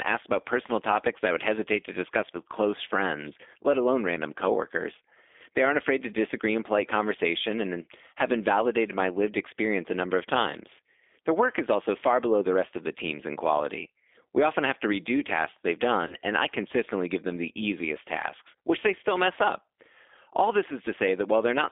ask about personal topics that I would hesitate to discuss with close friends, let alone random coworkers. They aren't afraid to disagree in polite conversation and have invalidated my lived experience a number of times. The work is also far below the rest of the teams in quality. We often have to redo tasks they've done, and I consistently give them the easiest tasks, which they still mess up. All this is to say that while they're not